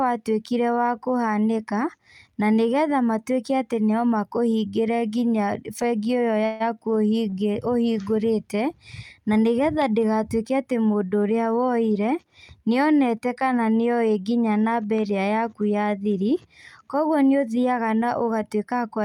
watuĩkire wa kũhanĩka, na nĩgetha matuĩke atĩ no makũhingĩre nginya bengĩ ĩyo yaku ũhingĩ ũhingũrĩte, na nĩgethandĩgatuĩke atĩ mũndũ ũrĩa woire, nĩoneka kana nĩoĩ nginya namba ĩrĩa yaku ya thiri, koguo nĩũthiaga na ũgatuĩka